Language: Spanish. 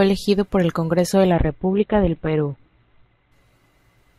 elegido por el Congreso de la República del Perú.